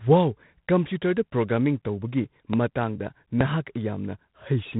ꯋꯥꯎ! ꯀꯝꯄ꯭ꯌꯨꯇꯔꯗ ꯄ꯭ꯔꯣꯒ꯭ꯔꯥꯃꯤꯡ ꯇꯧꯕꯒꯤ ꯃꯇꯥꯡꯗ ꯅꯍꯥꯛ ꯌꯥꯝꯅ ꯍꯩꯁꯤꯡꯕ